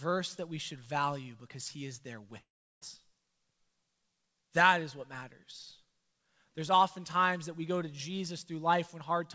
verse that we should value because he is there with us. That is what matters. There's often times that we go to Jesus through life when hard